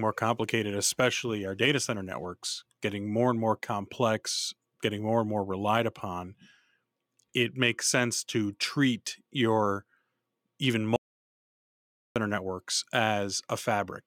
more complicated, especially our data center networks getting more and more complex, getting more and more relied upon, it makes sense to treat your even center networks as a fabric